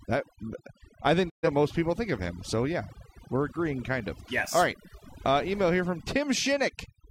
That I think what most people think of him. So yeah, we're agreeing kind of. Yes. All right. Uh, email here from Tim Shinnick.